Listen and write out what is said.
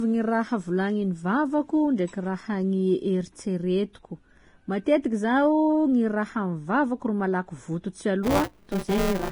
gny raha volagnin'ny vavako ndreky raha agny eritseretiko, matetiky zaho gny raha amy vavako roy malaky vototsy aloha toy izay gny raha